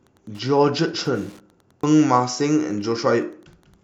Georgette Chen Teng Mah Seng and Joshua Ip